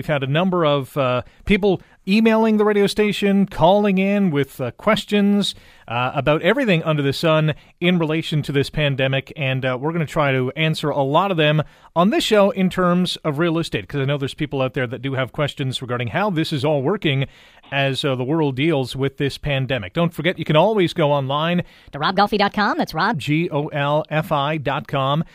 had a number of uh, people emailing the radio station, calling in with uh, questions uh, about everything under the sun in relation to this pandemic. And uh, we're going to try to answer a lot of them on this show in terms of real estate, because I know there's people out there that do have questions regarding how this is all working as uh, the world deals with this pandemic. Don't forget forget, you can always go online to robgolfi.com. That's Rob, G O L F I.com.